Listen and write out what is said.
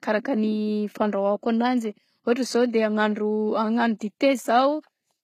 arakaraka ny fandrahoako agnanjy ôhatra zao andeha agnandro agnano dite zah de